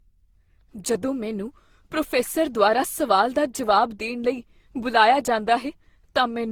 ਜਦੋਂ ਮੈਨੂੰ ਪ੍ਰੋਫੈਸਰ ਦੁਆਰਾ ਸਵਾਲ ਦਾ ਜਵਾਬ ਦੇਣ ਲਈ ਬੁਲਾਇਆ ਜਾਂਦਾ ਹੈ ਤਾਂ ਮੈਨੂੰ